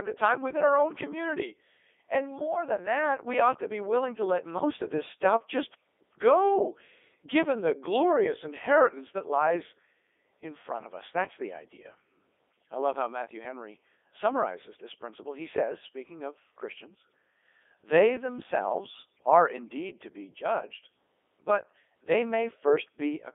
to time within our own community. And more than that, we ought to be willing to let most of this stuff just go, given the glorious inheritance that lies in front of us. That's the idea. I love how Matthew Henry summarizes this principle. He says, speaking of Christians, they themselves are indeed to be judged, but they may first be